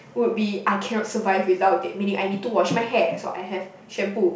would be I cannot survive without it meaning I need to wash my hair so I have shampoo